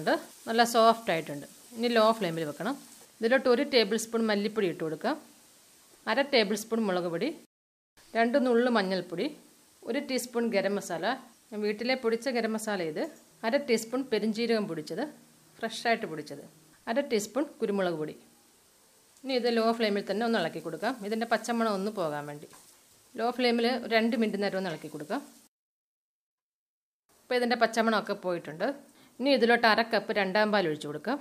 നല്ല സോഫ്റ്റ് ആയിട്ടുണ്ട് ഇനി ലോ ഫ്ലെയിമിൽ വെക്കണം ഇതിലോട്ട് ഒരു ടേബിൾ സ്പൂൺ മല്ലിപ്പൊടി ഇട്ട് കൊടുക്കുക അര ടേബിൾ സ്പൂൺ മുളക് പൊടി രണ്ട് നുള്ളു മഞ്ഞൾപ്പൊടി ഒരു ടീസ്പൂൺ ഗരം മസാല വീട്ടിലെ പൊടിച്ച ഗരം മസാല ഇത് അര ടീസ്പൂൺ പെരിഞ്ജീരകം പൊടിച്ചത് ഫ്രഷായിട്ട് പൊടിച്ചത് അര ടീസ്പൂൺ കുരുമുളക് പൊടി ഇനി ഇത് ലോ ഫ്ലെയിമിൽ തന്നെ ഒന്ന് ഇളക്കി കൊടുക്കാം ഇതിൻ്റെ പച്ചമണം ഒന്ന് പോകാൻ വേണ്ടി ലോ ഫ്ലെയിമിൽ രണ്ട് മിനിറ്റ് നേരം ഒന്ന് ഇളക്കി കൊടുക്കാം ഇപ്പോൾ ഇതിൻ്റെ പച്ചമണമൊക്കെ പോയിട്ടുണ്ട് ഇനി ഇതിലോട്ട് അര കപ്പ് രണ്ടാം പാൽ ഒഴിച്ചു കൊടുക്കാം